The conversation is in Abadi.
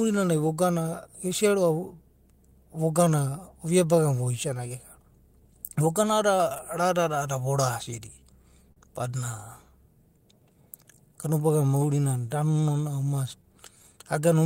nanai vogana gesia roa’va, vogana ovia baga na voisana geka roa’va. Vogana a’a rada vorasida badinana kanobage na maurinana da nonoa ounana onina mast iagana